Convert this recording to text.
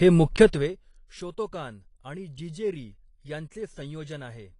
हे मुख्यत्वे 'शोतोकान' आणि 'जीजे री' यांचे संयोजन आहे.